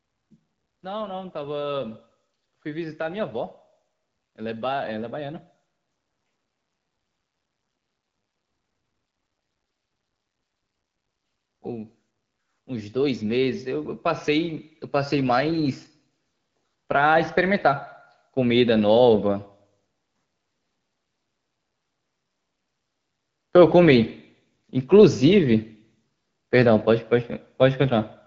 Não, não, tava... Fui visitar minha avó. Ela é, ba... Ela é baiana. uns dois meses, eu eu passei, eu passei mais para experimentar comida nova. pra Eu comi. Inclusive, perdão, pode, pode, pode continuar.